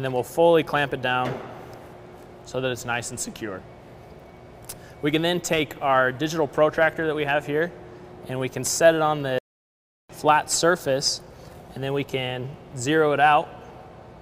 then we'll fully clamp it down so that it's nice and secure. We can then take our digital protractor that we have here and we can set it on this flat surface and then we can zero it out